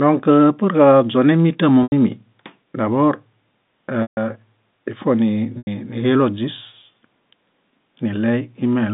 Dõk purġaźonẽ mítamomimi, dabor ifonihilo źís, niɭey imeɭomo